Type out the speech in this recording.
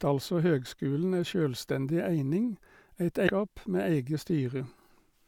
altså høgskulen ei sjølvstendig eining, eit aksjeselskap med eige styre.